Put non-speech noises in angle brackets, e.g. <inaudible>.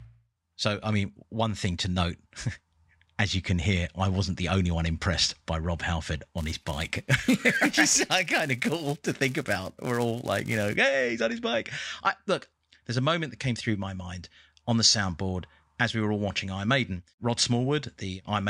So, I mean, one thing to note, <laughs> as you can hear, I wasn't the only one impressed by Rob Halford on his bike, <laughs> which is kind of cool to think about. We're all like, you know, hey, he's on his bike. I, look, there's a moment that came through my mind on the soundboard as we were all watching Iron Maiden. Rod Smallwood, the Iron